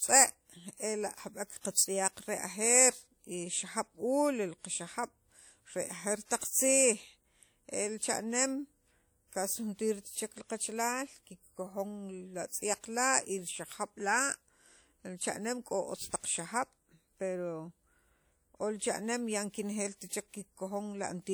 tz'e' ela' jab'ek taq qatz'yaq re ajeer y xijaab' hule ela' qaxajaab' re ajeer taq tziij el cha'neem qast juntirt chek kachalaal kikojon li atz'yaq la' y li xajaab' la' cha'nem otz taq xajab' per ol cha'neem yan kanejelt chek kikojon li antiguo